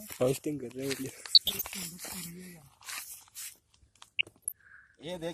कर रहे हैं ये